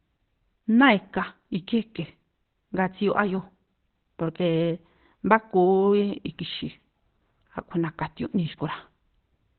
náa̱ eka, ikhí e̱ke̱, ngáa̱ tsíyóꞌ áyóo̱, porke mbáku ú iki̱xi̱i̱, a̱ꞌkhui̱ na̱ka̱ a̱tiu̱nꞌ eꞌnii̱ xkui̱ rá.